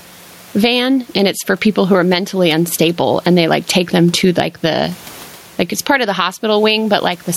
van, and it's for people who are mentally unstable, and they like take them to like the like it's part of the hospital wing, but like the